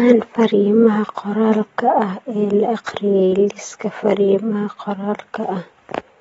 fariimaha qoraalka ah ee la akhriyay liiska fariimaha qoraalka ah.